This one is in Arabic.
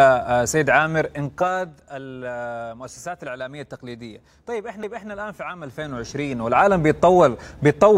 آه، سيد عامر انقاذ المؤسسات الاعلاميه التقليديه طيب احنا الان في عام 2020 والعالم بيتطور بيتطور